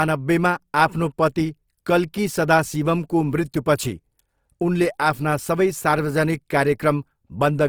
सन्तानब्बेमा आफ्नो पति कल्की सदाशिवम्को मृत्युपछि, उनले आफ्ना सबै सार्वजनिक कार्यक्रम बन्द